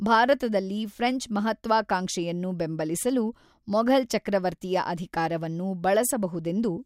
ಭಾರತದಲ್ಲಿ ಫ್ರೆಂಚ್ ಮಹತ್ವಾಕಾಂಕ್ಷೆಯನ್ನು ಬೆಂಬಲಿಸಲು ಮೊಘಲ್ ಚಕ್ರವರ್ತಿಯ ಅಧಿಕಾರವನ್ನು ಬಳಸಬಹುದೆಂದು